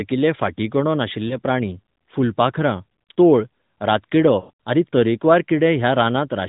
सारकिले फाटीकणो नाशिल्ले प्राणी, फुलपाखरां, तोळ, रातकिडो आदी तरेकवार किडे ह्या रानांत